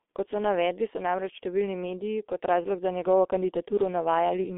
Kot so navedli, so namreč številni mediji kot razlog za njegovo kandidaturo navajali